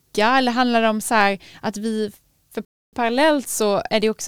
lika eller handlar det om så här att vi för parallellt så är det också